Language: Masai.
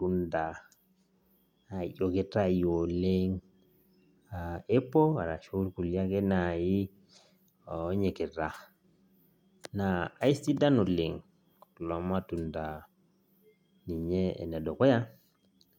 rmatunda naajio keitayu naa esidai oleng kulo matunda ninye edukuya